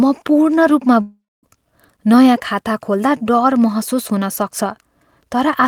म पूर्ण रूपमा नयाँ खाता खोल्दा डर महसुस हुन सक्छ, तर